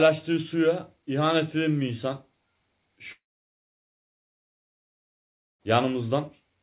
paylaştığı suya ihanet eden bir insan. Şu yanımızdan.